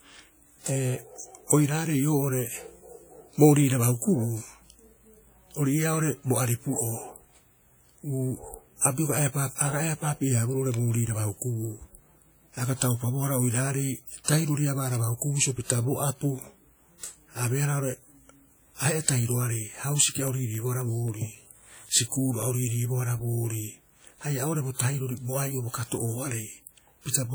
Ee, oiraarei oo'ore booriiraba hukubuu, ori ii'aa oo'ore bo aripu'oo. Uu, a bioga a aga eapaapi'e- haaboroo oo'ore booriiraba hukubuu, a aga taupabohara oiraarei tahiroriabaaraba hukubuu bisio pita bo apu, a abeehara oo'ore ahe'a tahiroarei. Hausiki a o riiriibohara boorii, sikuuru a o riiriibohara boorii haia oo'ore bo tahirori bo ai'o bo kato'ooarei pita